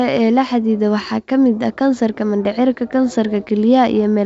ee la xidhiidha waxaa ka mid ah kansarka mindhicirka, kansarka kelyaha iyo